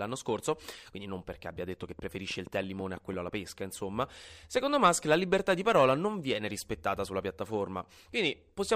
scorso, quindi non perché abbia detto che preferisce il tè al limone a quello alla pesca, insomma, secondo Musk la libertà di parola non viene rispettata sulla piattaforma. Quindi possiamo